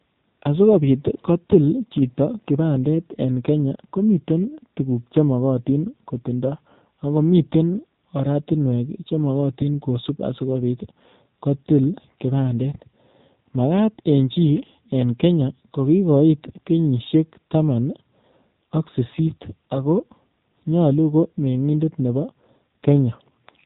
Asikopit kotil chito kibandet en Kenya komii tuguk che mokotin ko tindo ako miten oratinwek che mokotin kosip asikopit kotil kibandet makat en chi en Kenya ko kigoit kenyisiek taman ak sisit ako nyoluu ko meng'indet nebo Kenya